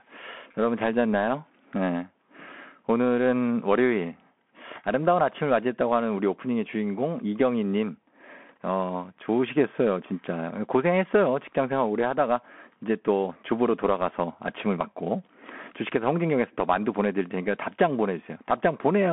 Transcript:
여러분 잘 잤나요? 네. 오늘은 월요일. 아름다운 아침을 맞이했다고 하는 우리 오프닝의 주인공 이경희님. 어, 좋으시겠어요, 진짜. 고생했어요. 직장 생활 오래 하다가 이제 또 주부로 돌아가서 아침을 맞고 주식회사 홍진경에서 더 만두 보내드릴 테니까 답장 보내주세요. 답장 보내야